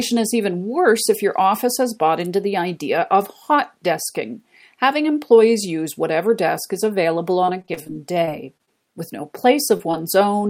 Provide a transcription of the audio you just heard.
is even worse if your office has bought into the idea of hot desking, having employees use whatever desk is available on a given day. With no place of one's own,